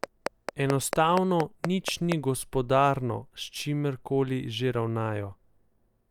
Enostavno, nič ni gospodarno, s čimerkoli že ravnajo.